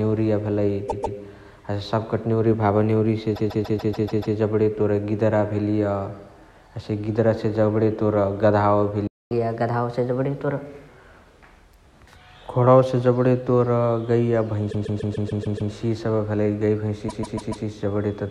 भाभनेउरिया भेलइ । हसे सपकटनेउरिया, भाभनेउरियासे जबणे तोर गिडरअ भेलिय । हसे गिडरअसे जबणे तोर गदहावा भेलिय हसे गदहावासे जबणा तोर। घोणवसे तोर गैया भैसिया सबह भेलइ । गैया भैसिसे जबणे